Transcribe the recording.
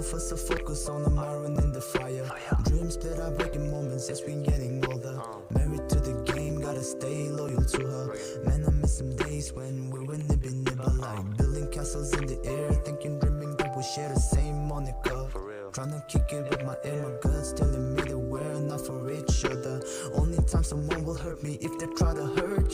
of us are focused on the iron in the fire. Dreams that are breaking moments as we're getting older. Married to the game, gotta stay loyal to her. Man, I miss some days when we were in the Like building castles in the air, thinking, dreaming that we share the same moniker. Trying to kick it with my air, my guts telling me that we're not for each other. Sometimes someone will hurt me if they try to hurt